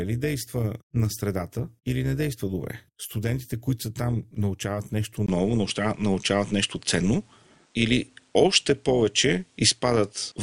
ли действа на средата или не действа добре. Студентите, които са там, научават нещо ново, научават нещо ценно или още повече изпадат